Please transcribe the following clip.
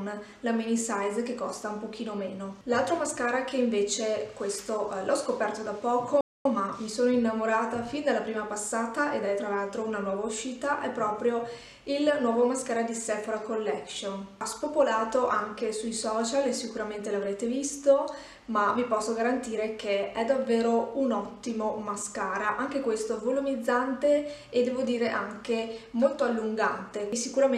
la mini size che costa un pochino meno l'altro mascara che invece questo eh, l'ho scoperto da poco ma mi sono innamorata fin dalla prima passata ed è tra l'altro una nuova uscita uscita è proprio il nuovo mascara di Sephora Collection. Ha spopolato anche sui social e sicuramente l'avrete visto, ma vi posso garantire che è davvero un ottimo mascara, anche questo volumizzante e devo dire anche molto allungante. E sicuramente